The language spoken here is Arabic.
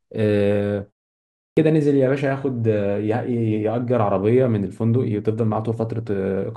آه، كده نزل يا باشا ياخد ي- يأجر عربية من الفندق تفضل معاه طول فترة آه،